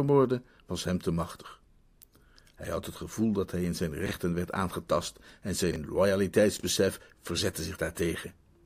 vermoorden, was hem te machtig. Hij had het gevoel dat hij in zijn rechten werd aangetast en zijn loyaliteitsbesef verzette zich daartegen.